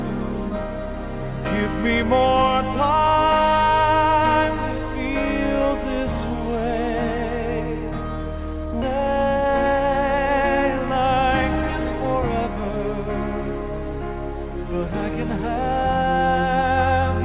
Give me more time to feel this way. stay like this forever, but I can have.